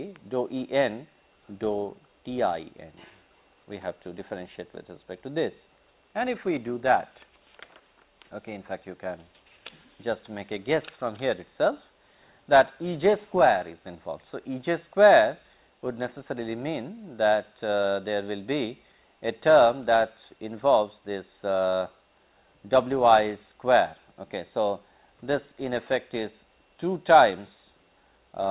dou E n dou T i n we have to differentiate with respect to this and if we do that okay in fact you can just make a guess from here itself that E j square is involved. So, E j square would necessarily mean that uh, there will be a term that involves this uh, wi square. Okay, so this in effect is two times.